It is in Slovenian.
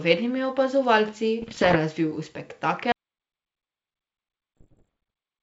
radovednimi opazovalci se je razvil v spektakel sodelujočimi.